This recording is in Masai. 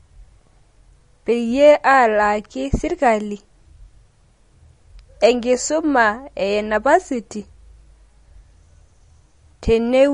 peyie alaaki sirkali enkisuma enapasiti tene